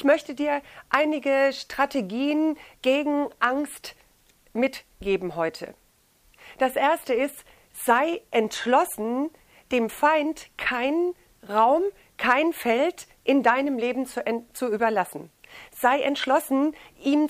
möchte dir einige Strategien gegen Angst mitgeben heute. Das erste ist, sei entschlossen, dem Feind keinen Raum, kein Feld in deinem Leben zu, zu überlassen. Sei entschlossen, ihm